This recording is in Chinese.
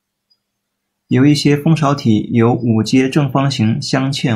有一些蜂巢体由五阶正方形镶嵌